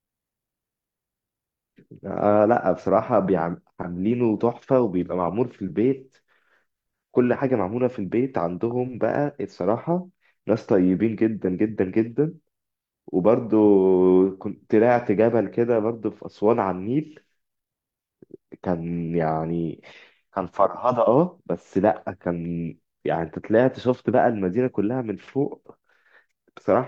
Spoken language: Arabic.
آه لا بصراحة بيعم- عاملينه تحفة وبيبقى معمول في البيت كل حاجة معمولة في البيت عندهم بقى الصراحة ناس طيبين جدا جدا جدا وبرضو كنت طلعت جبل كده برضو في أسوان على النيل كان يعني كان فرهضة اه بس لا كان يعني انت طلعت شفت بقى المدينة كلها من فوق بصراحة